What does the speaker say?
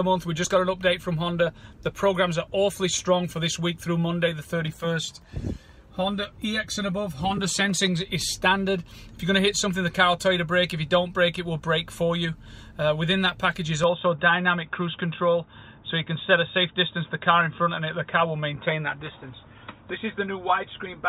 month. We just got an update from Honda. The programs are awfully strong for this week through Monday, the 31st. Honda EX and above, Honda Sensings is standard. If you're going to hit something, the car will tell you to brake. If you don't brake, it will brake for you. Uh, within that package is also dynamic cruise control, so you can set a safe distance the car in front and it, the car will maintain that distance. This is the new widescreen